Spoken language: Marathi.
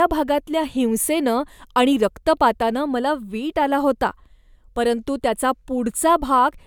भागातल्या हिंसेनं आणि रक्तपातानं मला वीट आला होता, परंतु त्याचा पुढचा भाग